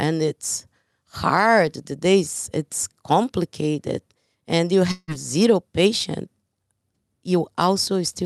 and it's hard. The days it's complicated, and you have zero patient. You also still